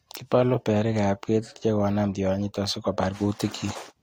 Kibolu berikab ketit chekonam tionyiton sikobar kutikyik.